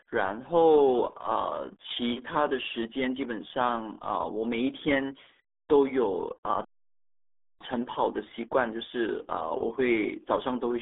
然后啊、呃其他的时间基本上啊、我每一天都有啊、晨跑的习惯，就是啊、我会早上都会